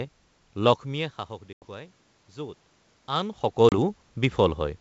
লক্ষ্মীয়ে সাহস দেখুৱায় য'ত আন সকলো বিফল হয়।